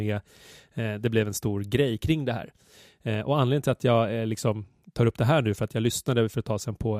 med. Eh, det blev en stor grej kring det här. Eh, och anledningen till att jag eh, liksom tar upp det här nu för att jag lyssnade för ett tag sedan på